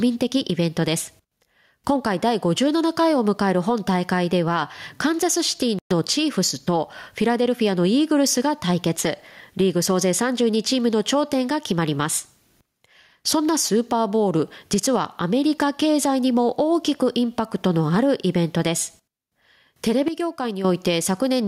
民的イベントです。今回第57回を迎える本大会では、カンザスシティのチーフスとフィラデルフィアのイーグルスが対決。リーグ総勢32チームの頂点が決まります。そんなスーパーボール、実はアメリカ経済にも大きくインパクトのあるイベントです。テレビ業界において昨年